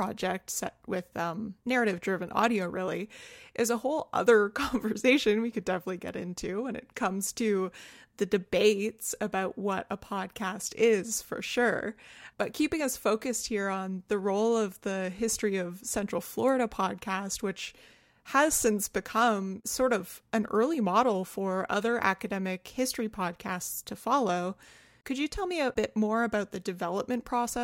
project set with um, narrative driven audio, really, is a whole other conversation we could definitely get into when it comes to the debates about what a podcast is for sure. But keeping us focused here on the role of the History of Central Florida podcast, which has since become sort of an early model for other academic history podcasts to follow. Could you tell me a bit more about the development process